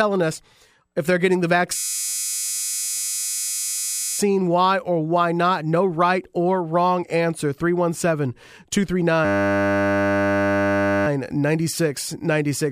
telling us if they're getting the vaccine, why or why not. No right or wrong answer. 317 239 9696.